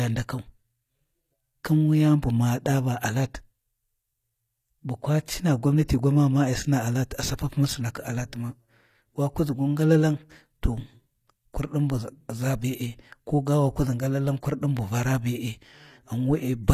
ndakau, khin wuyani bu ma ɗa va alert, bu kwa cina gwannati gwamani ma ai Sina alert a sapamu ma Sinakhi alert ma wa kuʒi galalan to kurɗin ai ʒa be’e ko ga wa kuʒi gu galalan kurɗin bu Vara be’e ghan we